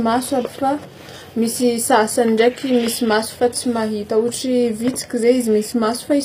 maso aby, fa misy sasany ndraiky misy maso fa tsy mahita, ôhatry vitsiky zao izy misy maso fa izy